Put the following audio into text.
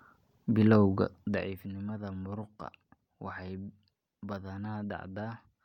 Bilawga daciifnimada muruqa waxay badanaa dhacdaa